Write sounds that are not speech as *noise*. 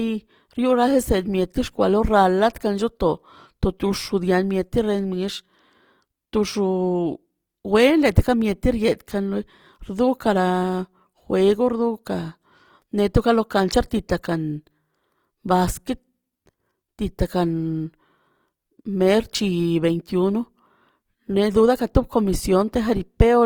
yuraaj se mietx xkwa ḻo ralə kan chu tob to tux dia miate xiate miax to xu wele deka miete riete kan no du kala juego rdokaꞌ neto ka lo kancha rnita kan basket rnita kan merchi veitiuno ne *hesitation* ka to komision te jeripeo